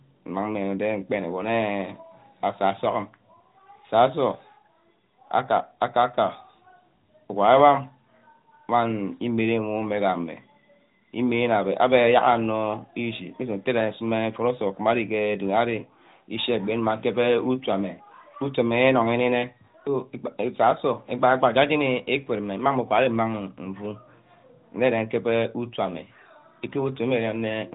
mmag me ne asa suck am. sasor akaka uguwawor wan ímeren who umer ka ame, îmeren abe abe ayark anor echi mmuso nte jen sumeh ufot wote usoh dudu nkeme utu ame. utu ame îno-nime. saso igbai igbai j́aj́eni ikurume mmangma ugura